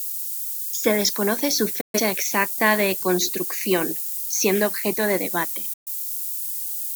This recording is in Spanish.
Se desconoce su fecha exacta de construcción, siendo objeto de debate.